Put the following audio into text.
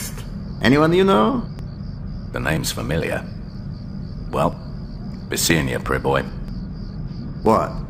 Anyone you know? The name's familiar. Well, be seeing you, pretty boy. What?